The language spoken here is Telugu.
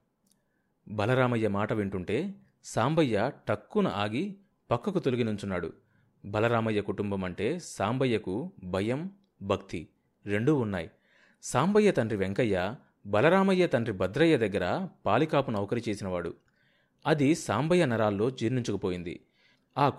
బలరామయ్య మాట వింటుంటే సాంబయ్య టక్కున ఆగి పక్కకు తొలగి నుంచున్నాడు బలరామయ్య కుటుంబం అంటే సాంబయ్యకు భయం భక్తి రెండూ ఉన్నాయి సాంబయ్య తండ్రి వెంకయ్య బలరామయ్య తండ్రి భద్రయ్య దగ్గర పాలికాపు నౌకరి చేసినవాడు అది సాంబయ్య నరాల్లో జీర్ణించుకుపోయింది ఆ